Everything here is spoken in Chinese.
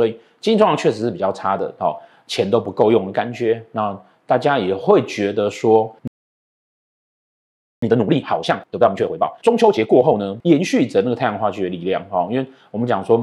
以经济状况确实是比较差的，哈，钱都不够用的感觉。那大家也会觉得说，你的努力好像得不到明确的回报。中秋节过后呢，延续着那个太阳化季的力量哈，因为我们讲说